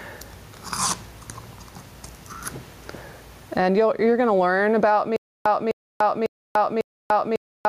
And you are going to learn about me